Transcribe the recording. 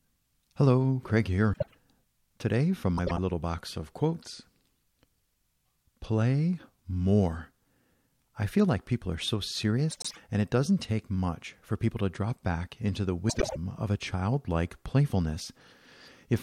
Hello, Craig here. Today, from my little box of quotes Play more. I feel like people are so serious, and it doesn't take much for people to drop back into the wisdom of a childlike playfulness. If